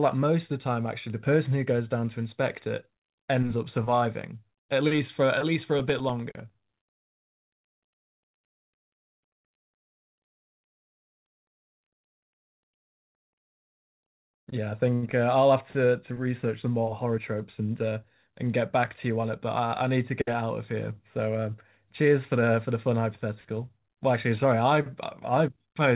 that most of the time, actually, the person who goes down to inspect it ends up surviving, at least for at least for a bit longer. Yeah, I think uh, I'll have to to research some more horror tropes and uh, and get back to you on it. But I, I need to get out of here. So um, cheers for the for the fun hypothetical. Well, actually, sorry, I I posed